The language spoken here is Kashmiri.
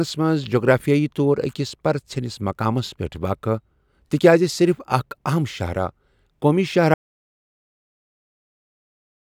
منٛز جغرافِیٲیی طور أکِس پرٕژھینِس مُقامس پیٚٹھ واقع، تِکیازِ صِرِف اَکھ اَہم شاہراہ، قومی شاہراہ